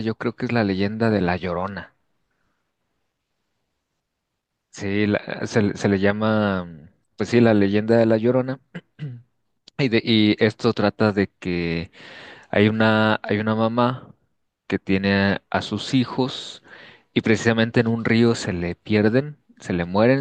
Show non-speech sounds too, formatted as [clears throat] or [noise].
yo creo que es la leyenda de La Llorona. Sí, la- se, le se le llama, mm, pues sí, la leyenda de La Llorona. [clears throat] Y, de, y esto trata de que hay una, hay una mamá que tiene a sus hijos y precisamente en un río se le pierden, se le mueren,